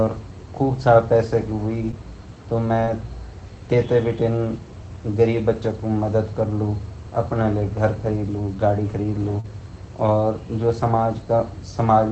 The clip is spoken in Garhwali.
अर मेमू लोटरीगा पैसा अगिन आ पैसा अगेन ता मि क्या करोलु सबसे पहली मि दयेखलु की भई जे गाऊँ मा